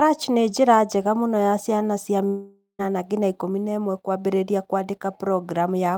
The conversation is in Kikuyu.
Scratch nĩ njĩra njega mũno ya ciana cia 8-11 kwambĩrĩria kwandĩka programu ya